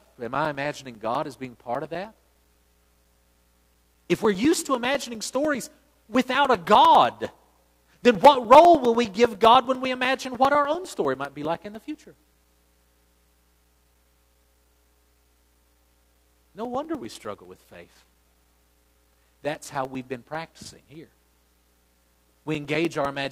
Am I imagining God as being part of that? If we're used to imagining stories without a God, then what role will we give God when we imagine what our own story might be like in the future? No wonder we struggle with faith. That's how we've been practicing here. We engage our